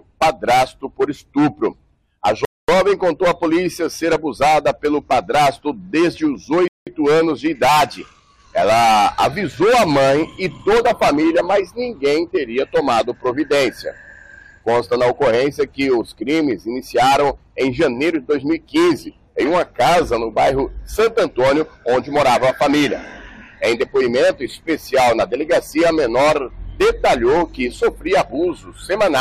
padrasto por estupro. A jovem contou à polícia ser abusada pelo padrasto desde os oito anos de idade. Ela avisou a mãe e toda a família, mas ninguém teria tomado providência. Consta na ocorrência que os crimes iniciaram em janeiro de 2015, em uma casa no bairro Santo Antônio, onde morava a família. Em depoimento especial na delegacia, a menor detalhou que sofria abusos semanais